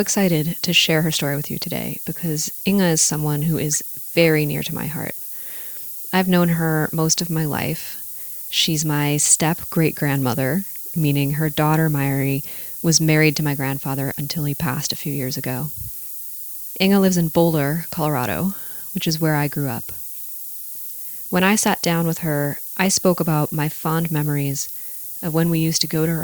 excited to share her story with you today because Inge is someone who is very near to my heart. I've known her most of my life. She's my step great grandmother, meaning her daughter Myri was married to my grandfather until he passed a few years ago. Inge lives in Boulder, Colorado, which is where I grew up. When I sat down with her, I spoke about my fond memories of when we used to go to her